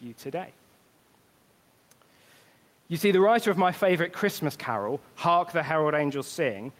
you today. You see, the writer of my favorite Christmas carol, Hark the Herald Angels Sing,